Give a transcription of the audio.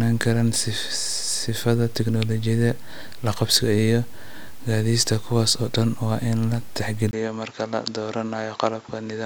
karaan sifada, tignoolajiyada, la qabsiga, iyo gaadhista, kuwaas oo dhan waa in la tixgeliyo marka la dooranayo qalabka